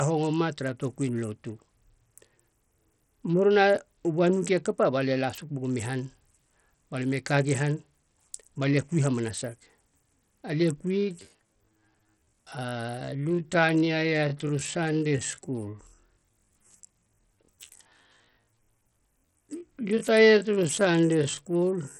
tahongo ma tara toukuin lotu. Muruna u one wik e kapa balie la soku gumi i han, balia me kagi han balia kui hamanasag. Alia e kuig, aliu taniaia turu sande skul liu kaia turu sande skul,